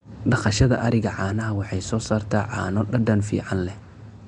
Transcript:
Dhaqashada ariga caanaha waxay soo saartaa caano dhadhan fiican leh.